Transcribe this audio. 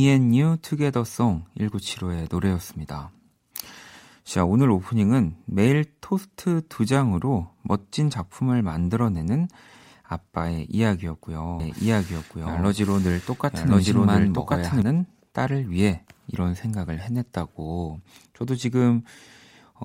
미앤 and 더송 1975의 노래였습니다. 자, 오늘 오프닝은 매일 토스트 두 장으로 멋진 작품을 만들어내는 아빠의 이야기였고요. 알러지로 늘 똑같은 음식만 먹어야 하는 딸을 위해 이런 생각을 해냈다고. 저도 지금